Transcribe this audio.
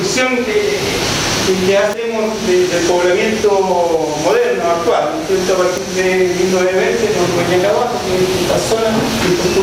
revolución que y que hacemos del poblamiento moderno, actual, a partir de 1920, con Peña Abajo que estas zonas, estos